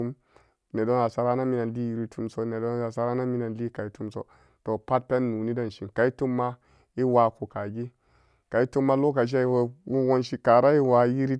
nedon asaranan ninam lie-yiritumso nedon asaranan minan lie kai tumso to pat pen noniden shin kaitumma iwaku kagi kaitumma lokaci'an enwanshi karna iwa yiri